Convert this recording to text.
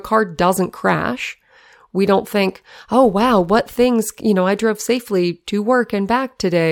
car doesn't crash, we don't think, oh wow, what things, you know, I drove safely to work and back today.